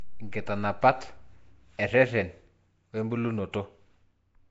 inkitanapat, ereren, we bulunoto.